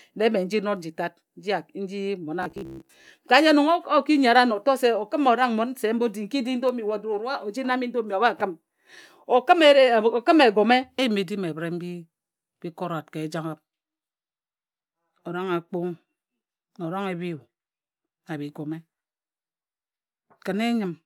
dee mme nji not nji tat nji mmon a ki di. Ka jen nong o ki nyere ano o to se o kǝm orang mmon se m bo di n ki di indomi we o rua o ji nam indomi o bha kǝm. O kǝm ere egome na eyim edim ebhǝre mbi bi kora wut ka ejagham. Orang akpu na orang i biyu na bi gome. Kǝn e nyǝm